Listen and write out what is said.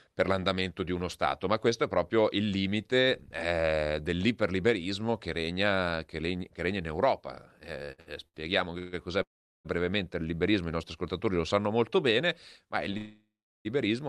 per l'andamento di uno Stato, ma questo è proprio il limite eh, dell'iperliberismo che regna, che regna, che regna in Europa. Eh, spieghiamo che cos'è brevemente il liberismo, i nostri ascoltatori lo sanno molto bene, ma il liberismo